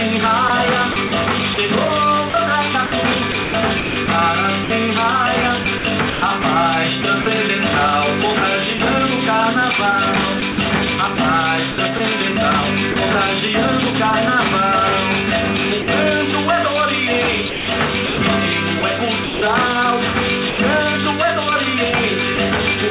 tem raia, chegou para Capu. Caras tem raia, a paz transcendental, o carnaval. A paz transcendental, o carnaval. O canto é do Oriente, o ritmo é cultural. O canto é do Oriente, o